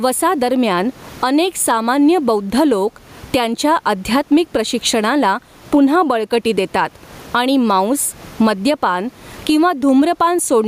वसा दरम्यान, अनेक सामान्य बौद्ध लोक त्यांच्या आध्यात्मिक प्रशिक्षणाला पुन्हा बळकटी देतात आणि मांस, मद्यपान किंवा धूम्रपान